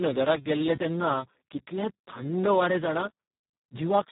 श्रीनगराक गेल्ले तेन्ना कितले थंड वारे जाणा, जीवाक